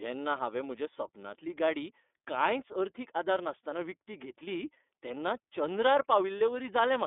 जेन्ना हांवें म्हज्या सपनांतली गाडी कांयच अर्थीक आदार नासतना विकती घेतली तेन्ना चंद्रार पाविल्लेवरी जाल्लें